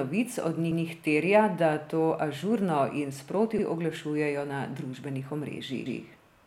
novic od njih terja, da to ažurno in sproti oglašujejo na družbenih omrežjih.